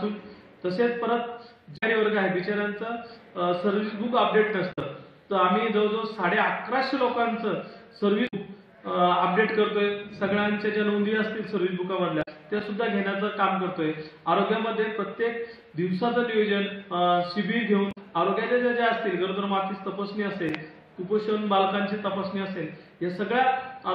असून तसेच परत अधिकारी वर्ग आहे बिचाऱ्यांचं सर्व्हिस बुक अपडेट नसतं तर आम्ही जवळजवळ साडे अकराशे लोकांचं सर्व्हिस बुक अपडेट करतोय सगळ्यांच्या ज्या नोंदी असतील सर्व्हिस बुकामधल्या त्या सुद्धा घेण्याचं काम करतोय आरोग्यामध्ये प्रत्येक दिवसाचं नियोजन शिबिर घेऊन आरोग्याच्या ज्या ज्या असतील गरोदर मातीस तपासणी असेल कुपोषण बालकांची तपासणी असेल या सगळ्या